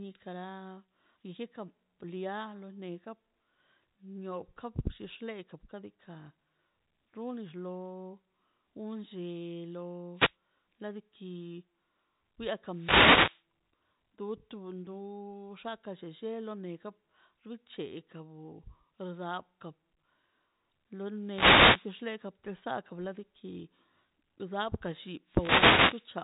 ni kara igueka kablia lo nega nioka bxilebga ka diikaꞌ runnes lob wun llelo la di ki wia kan nu du tun do xṉaꞌka llellelo nega frutchegowo wrzaka lo neka wrzezeka te zaka bladiki bdakallki paula llelli tu chaw